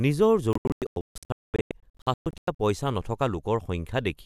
মই সঁচাকৈয়ে সুখী যে এই ব্যৱসায়ৰ বাবে থকা ভাৰাৰ ঠাইটো এখন ব্যৱসায়িক ঠাইত